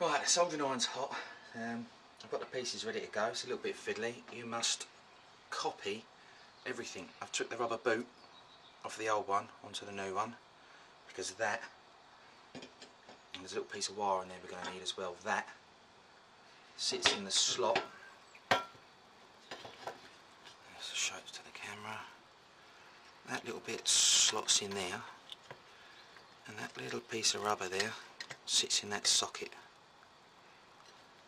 Right, soldering iron's hot. Um, I've got the pieces ready to go. It's a little bit fiddly. You must copy everything. I've took the rubber boot off the old one onto the new one because of that, there's a little piece of wire in there we're going to need as well, that sits in the slot. Let's show it to the camera. That little bit slots in there and that little piece of rubber there sits in that socket.